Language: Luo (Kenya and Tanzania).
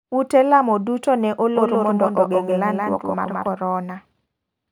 Ute lamo duto ne olor mondo ogeng' landruok mar korona.